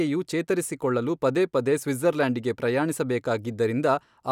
ಆಕೆಯು ಚೇತರಿಸಿಕೊಳ್ಳಲು ಪದೇ ಪದೇ ಸ್ವಿಟ್ಜರ್ಲ್ಯಾಂಡಿಗೆ ಪ್ರಯಾಣಿಸಬೇಕಾಗಿದ್ದರಿಂದಾಗಿ